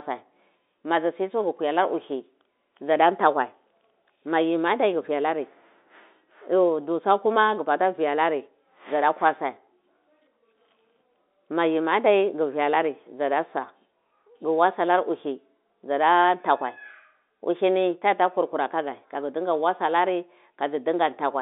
kwase madzu si tsu gu vialar mpuhi dzada nta kwa ma yimi adai gu vi alari dusa kuma gu bata vialari dzada kwasae ma yimi adai gu vi aladar dza da sa gu wasa lar uhidza da ntatwe uhi ni ta dza ta kur aka gbeh gu da din ga wasa lari ka dza din gu ntakwai